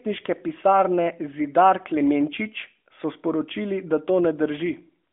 odvetniške pisarne Zidar Klemenčič so sporočili, da to ne drži.